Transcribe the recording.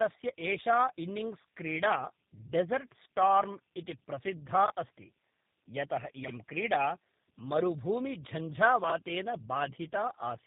एषा इन्निङ्ग्स्क्रीडा डेसर्ट्स्टार्म् इति प्रसिद्धा अस्ति, यतः इयं क्रीडा मरुभूमिझञ्झावातेन बाधिता आसीत्।